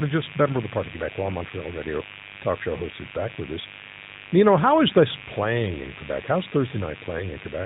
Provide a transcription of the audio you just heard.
strategist, member of the Parti Québécois, Montreal radio talk show host, is back with us. Nino, how is this playing in Quebec? How's Thursday night playing in Quebec?